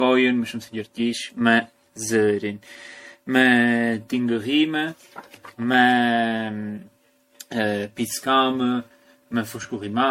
komunikojën më shumë se gjithqish me zërin, me tingëllime, me pickamë, me fushkullimata,